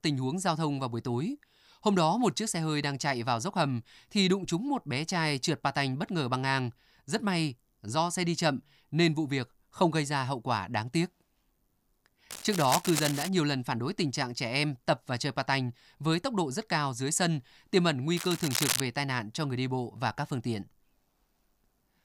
tình huống giao thông vào buổi tối. Hôm đó, một chiếc xe hơi đang chạy vào dốc hầm thì đụng trúng một bé trai trượt pa tành bất ngờ băng ngang. Rất may, do xe đi chậm nên vụ việc không gây ra hậu quả đáng tiếc. Trước đó, cư dân đã nhiều lần phản đối tình trạng trẻ em tập và chơi patanh với tốc độ rất cao dưới sân, tiềm ẩn nguy cơ thường trực về tai nạn cho người đi bộ và các phương tiện.